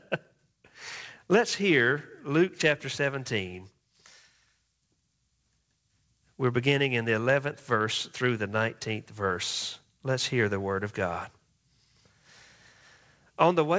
Let's hear Luke chapter 17. We're beginning in the 11th verse through the 19th verse. Let's hear the word of God. On the way